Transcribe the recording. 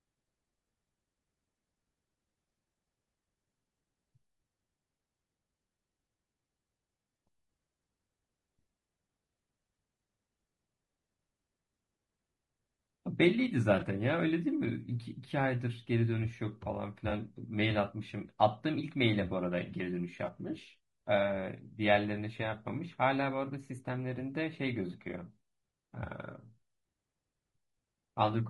Belliydi zaten ya öyle değil mi? İki, iki aydır geri dönüş yok falan filan mail atmışım. Attığım ilk maile bu arada geri dönüş yapmış. Ee, diğerlerine şey yapmamış. Hala bu arada sistemlerinde şey gözüküyor. Ee, under